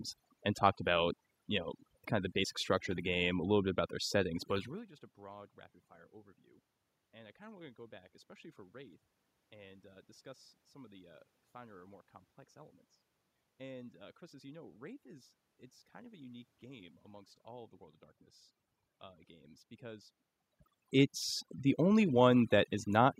and talked about, you know, kind of the basic structure of the game, a little bit about their settings, but it's really just a broad rapid fire overview. And I kind of want to go back, especially for Wraith, and uh, discuss some of the uh, finer or more complex elements. And uh, Chris, as you know, Wraith is it's kind of a unique game amongst all of the World of Darkness uh, games because it's the only one that is not